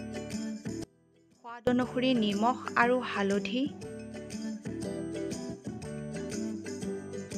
সোৱাদ অনুসৰি নিমখ আৰু হালধি